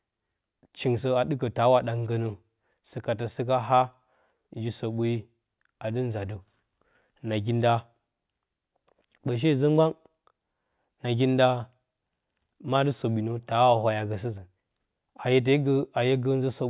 shingɨn sə a ɗɨkə tawa ɗa nggənə sɨka tə sɨka haa ji-soɓwe adɨ nzan də, nagi nda, ɓə shezə mgban nagi nda maadɨ soɓwi nə ta wa wayagə sɨsən, a hye te gə, a hye gə nzə